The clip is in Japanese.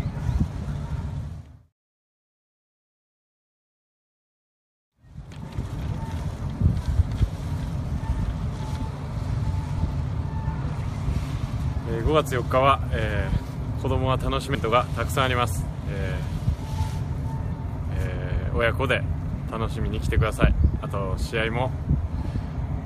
5月4日は、えー、子供が楽しめントがたくさんあります、ええー、親子で楽しみに来てくださいあと試合も